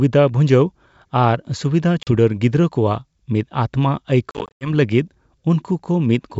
ᱥᱩᱵᱤᱫᱷᱟᱹ ᱵᱷᱩᱸᱡᱟᱹᱣ ᱟᱨ ᱥᱩᱵᱤᱫᱷᱟᱹ ᱪᱷᱩᱰᱟᱹᱨ ᱜᱤᱫᱽᱨᱟᱹ ᱠᱚᱣᱟᱜ ᱢᱤᱫ ᱟᱛᱢᱟ ᱟᱹᱭᱠᱟᱹᱣ ᱮᱢ ᱞᱟᱹᱜᱤᱫ ᱩᱱᱠᱩ ᱠᱚ ᱢᱤᱫ